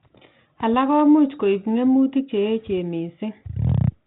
Alak komuch koib ngemutik che yachen missing